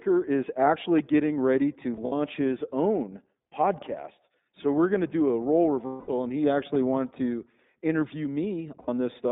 Baker is actually getting ready to launch his own podcast. So we're going to do a role reversal, and he actually wanted to interview me on this stuff.